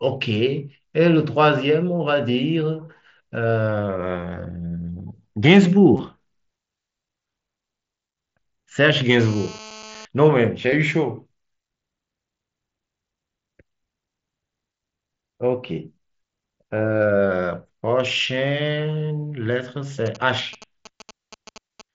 OK. Et le troisième, on va dire euh, Gainsbourg, Serge Gainsbourg. Non, mais j'ai eu chaud. OK. Euh, prochaine lettre, c'est H.